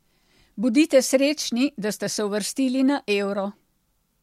Bodite srečni, da ste se uvrstili na Euro.